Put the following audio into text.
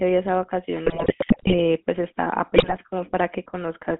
días a vacaciones, eh, pues está apenas como para que conozcas